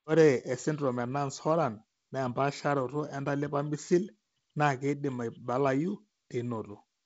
ore esindirom eNance Horan naa empaasharoto entalipa misil naa keidim aibalayu teinoto.